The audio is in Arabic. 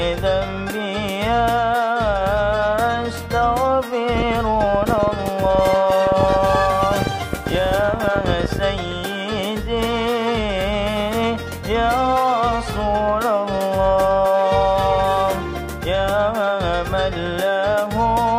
غفير الله يا سيدي يا رسول الله يا من له